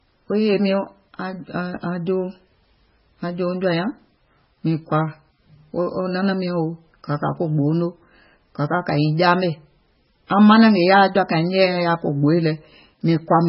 wo yèye miɔ̀ŋ aŋ jouŋ jɔ̀ȧ nyaŋ, o o wo nanàŋ miɔ̀ŋ wo, mìŋ kɔ̀à ko gboouŋ noo, mìŋ kɔ̀à ko gboouŋ noo, kà ka kà nyiŋ jaamè, aŋ manàŋ ngèè yaà aŋ jɔ̀àkàiŋ nyɛɛ̀ɛ̀ nyaŋ yaà ko gbooì lɛ, mìŋ kɔ̀à